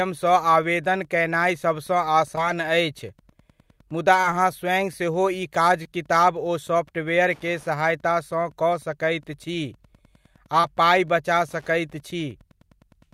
आवेदन कयनाय सबसँ आसान अछि, मुदा अहाँ स्वयं सेहो ई काज किताब ओ सॉफ्टवेयरके सहायतासँ कऽ सकैत छी आ पाइ बचा सकैत छी।